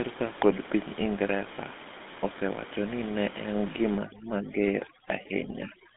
Amerka kod piny Ingresa osewacho ni ne en "gima mager ahinya".